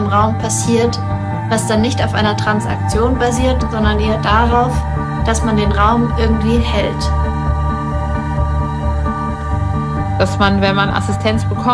Raum passiert, was dann nicht auf einer Transaktion basiert, sondern eher darauf, dass man den Raum irgendwie hält. Dass man, wenn man Assistenz bekommt,